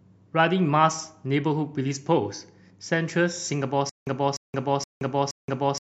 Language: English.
Radin Mas Neighbourhood Police Post Central Singapore